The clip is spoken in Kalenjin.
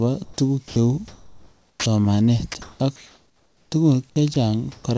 tukuk cheu somanet ak tukuk chechang Koraa